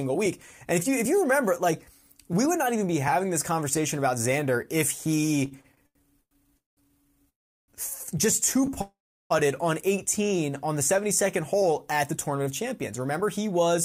single week. And if you if you remember, like we would not even be having this conversation about Xander if he just two putted on 18 on the 72nd hole at the Tournament of Champions. Remember, he was,